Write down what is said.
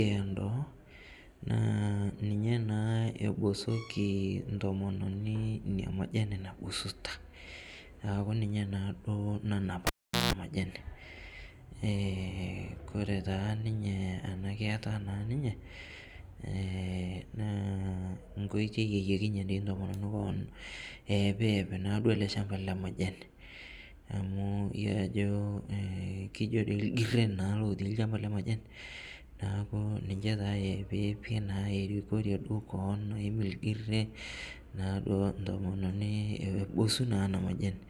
nkeondo ninye naa naa ninya naa epusoki ntomononi nena majani nabusuta. Neeeku ninye naduo naa nanap majani. Ore naa ena kaata ninye, naa nkoitoi naata paa eim ele shampa lemajani. Amu yiolo na ajo irkirian lotii naa lchampa lemajani, neeku ninche naa pee epiki erikore duo koon pee eubusu naa ntomononi ena majani.